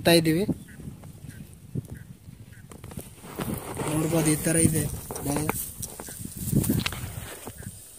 ಮಾಡ್ತಾಯಿದ್ದೀವಿ ನೋಡ್ಬೋದು ಈ ಥರ ಇದೆ